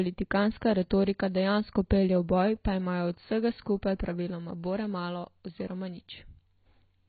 politikantska retorika dejansko pelje v boj, pa imajo od vsega skupaj praviloma bore malo oziroma nič.